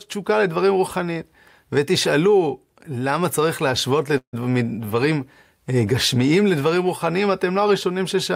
תשוקה לדברים רוחניים. ותשאלו, למה צריך להשוות לדברים אה, גשמיים לדברים רוחניים? אתם לא הראשונים ששאלו.